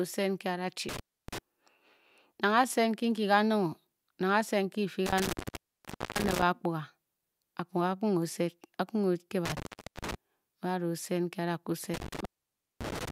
akun ar ke ba ro sed nke bareo ku sed